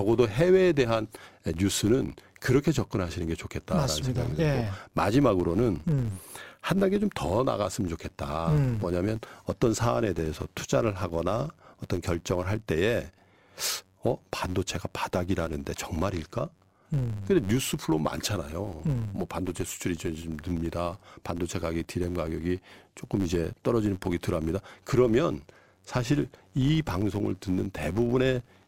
적어도 해외에 대한 뉴스는 그렇게 접근하시는 게 좋겠다라는 맞습니다. 생각이 들고 예. 마지막으로는 음. 한 단계 좀 더 나갔으면 좋겠다. 음. 뭐냐면 어떤 사안에 대해서 투자를 하거나 어떤 결정을 할 때에 어 반도체가 바닥이라는데 정말일까? 음. 근데 뉴스 플로 많잖아요. 음. 뭐 반도체 수출이 좀금 듭니다. 반도체 가격이 디램 가격이 조금 이제 떨어지는 폭이 덜합니다. 그러면 사실 이 방송을 듣는 대부분의